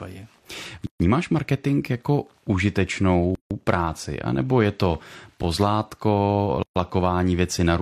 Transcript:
případě. Vnímáš marketing jako užitečnou práci, anebo je to pozlátko, lakování věci na